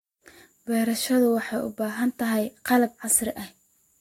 Beerashadu waxay u baahan tahay qalab casri ah.